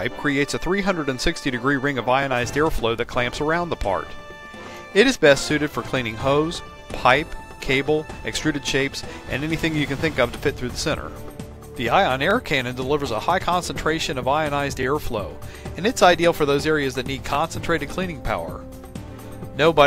creates a 360 degree ring of ionized airflow that clamps around the part. It is best suited for cleaning hose, pipe, cable, extruded shapes, and anything you can think of to fit through the center. The ion air cannon delivers a high concentration of ionized airflow, and it's ideal for those areas that need concentrated cleaning power. Nobody